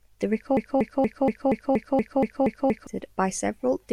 The recording by several